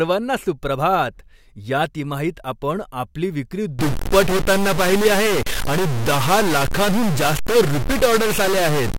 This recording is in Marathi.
सर्वांना सुप्रभात. या तिमाहीत आपण आपली विक्री दुप्पट होतान्ना पाहिली आहे आणि दहा लाखांहून जास्त रिपीट ऑर्डर्स आल्या आहेत.